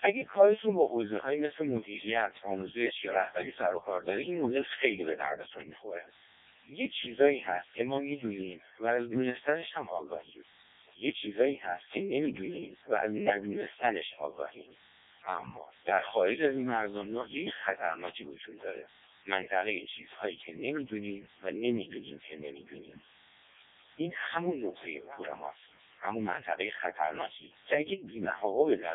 اگه کارتون با حوزه های مثل مدیریت، آموزش یا رهبری سر و کار داره این مدل خیلی به دردتون میخوره. یه چیزایی هست که ما میدونیم و از دونستنش هم آگاهیم. یه چیزایی هست که نمیدونیم و از ندونستنش آگاهیم. اما در خارج از این مرزا ناحیه خطرناکی وجود داره. منطقه چیزهایی که نمیدونیم و نمیدونیم که نمیدونیم. این همون نقطه کور ماست همون منطقه خطرناکی که اگه بیمهابا به